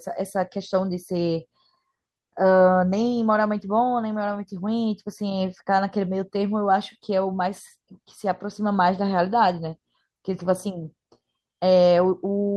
essa, essa questão de ser nem moral muito bom, nem moral muito ruim, tipo assim, ficar naquele meio termo, eu acho que é o mais que se aproxima mais da realidade, né? Porque, tipo assim, é, o,